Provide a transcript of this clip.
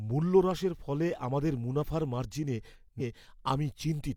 মূল্য হ্রাসের ফলে আমাদের মুনাফার মার্জিনে নিয়ে আমি চিন্তিত।